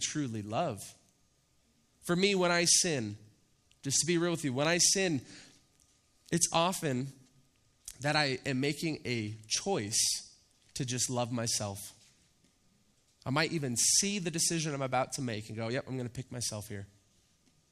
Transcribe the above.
truly love. For me, when I sin, just to be real with you, when I sin, it's often that I am making a choice to just love myself. I might even see the decision I'm about to make and go, yep, I'm going to pick myself here.